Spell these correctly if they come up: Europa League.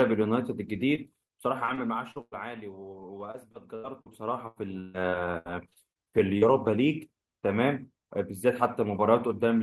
اليونايتد الجديد بصراحه عامل معاه شغل عالي و- واثبت جدارته بصراحه في ال آه، في اليوروبا ليج تمام آه، بالذات حتى مباريات قدام